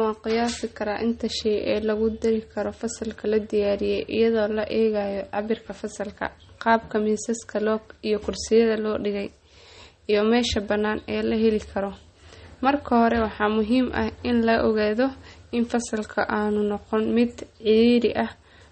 waan qiyaasi karaa inta shay ee lagu dari karo fasalka la diyaariyay iyadoo la eegayo cabbirka fasalka, qaabka miisaska iyo kuraasta loo dhigay, iyo meesha bannaan ee la heli karo. Marka hore waxaa muhiim ah in la ogaado in fasalka aanu noqon mid cidhiidhi ah